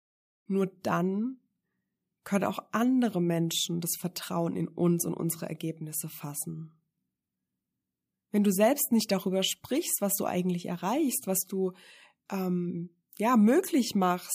Nur dann können auch andere Menschen das Vertrauen in uns und unsere Ergebnisse fassen. Wenn du selbst nicht darüber sprichst, was du eigentlich erreichst, was du ähm, ja möglich machst,